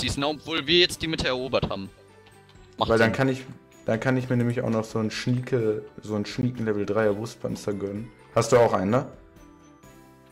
ne? obwohl wir jetzt die Mitte erobert haben. Macht weil Sinn. dann kann ich. Dann kann ich mir nämlich auch noch so einen Schnieke, so einen Schnieken Level 3er Brustpanzer gönnen. Hast du auch einen, ne?